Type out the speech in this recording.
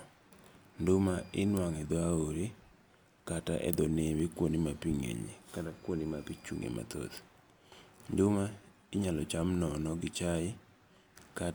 Nduma inuang'o e dho aore kata e dho nembe kuonde ma pi ng'enye kata kuonde ma pi chung'e mathoth. Nduma inyalo cham nono gi chae kata